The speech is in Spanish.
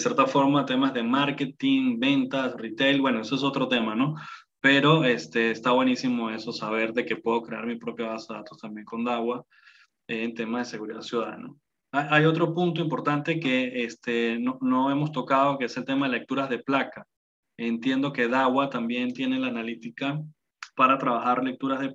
cierta forma a temas de marketing, ventas, retail. Bueno, eso es otro tema, ¿no? Pero este, está buenísimo eso, saber de que puedo crear mi propia base de datos también con DAWA en temas de seguridad ciudadana. Hay otro punto importante que este, no, no, hemos tocado, que es el tema de lecturas de placa. Entiendo que DAWA también tiene la analítica para trabajar lecturas de